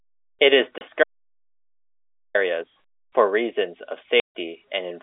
It is discouraged areas, for reasons of safety and